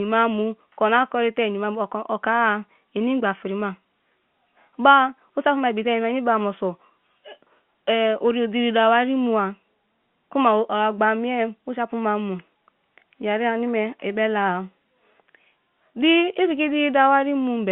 ma mu, korinama korite ini ma mu oko-a, inimgba f'rima ba osi apu ma ibi te in menibe ba m'ne se o diri dawa wari mu wari mu-a kuma or agba mien osi apu ma mu yeri anie me ibele a i piki diri dawa wari num